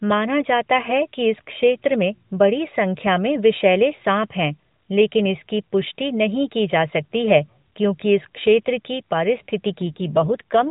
माना जाता है कि इस क्षेत्र में बड़ी संख्या में विषैले साँप हैं, लेकिन इसकी पुष्टि नहीं की जा सकती है क्योंकि इस क्षेत्र की पारिस्थितिकी की बहुत कम